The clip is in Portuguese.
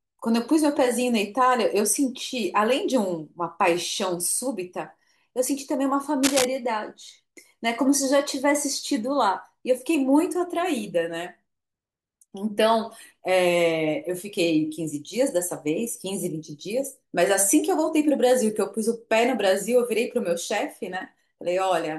quando eu pus meu pezinho na Itália, eu senti, além de um- uma paixão súbita, eu senti também uma familiaridade, né? Como se eu já tivesse estido lá. E eu fiquei muito atraída, né? Então, é, eu fiquei 15 dias dessa vez, 15, 20 dias, mas assim que eu voltei para o Brasil, que eu pus o pé no Brasil, eu virei para o meu chefe, né? Falei: olha,